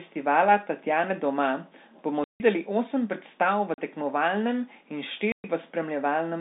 festivala Tatjane Doma bomo videli osem predstav v tekmovalnem in štiri v spremljevalnem